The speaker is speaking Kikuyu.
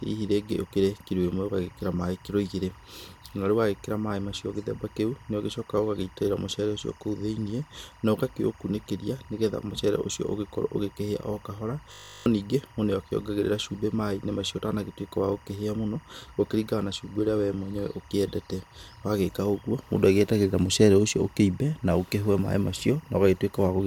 hihi rĩngĩ ũkĩrĩ kiro ĩmwe ũgagĩkĩra maĩ kiro igĩrĩ. Na riũ wagĩkĩra maĩ macio gĩthemba kĩu nĩ ũgĩcokaga ũgagĩitĩrĩra maĩ mau kou thĩ-inĩ, na ũgakĩũkunĩkĩria nĩgetha mũcere ũcio ũgĩkorwo ũgĩkĩhĩa o kahora, ningĩ mũndũ nĩ akĩongagĩrĩra cumbĩ maĩ-inĩ macio ũtanagĩtuĩka wa gũkĩhĩa mũno, gũkĩringana na cumbĩ ũrĩa we mwenyewe ũkĩendete. Wagĩka ũguo mũndũ agĩetagĩrĩra mũcere ũcio ũkĩimbe na ũkĩhũe maĩ macio na ũgagĩtuĩka wa